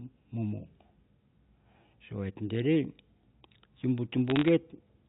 tumbu